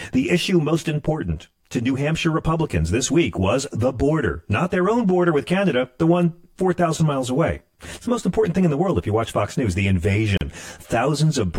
The issue most important to New Hampshire Republicans this week was the border, not their own border with Canada, the one 4,000 miles away. It's the most important thing in the world if you watch Fox News the invasion. Thousands of